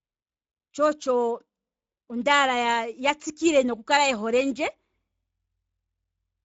tsho otsho ondaala ya tsikile ye holendje,